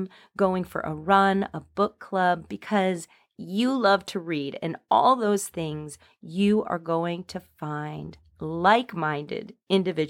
going for a run, a book club, because you love to read and all those things, you are going to find like minded individuals